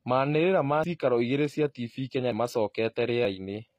manĩrĩra ma ciikaro igĩrĩ cia tibii Kenya nimacokĩte rĩerainĩ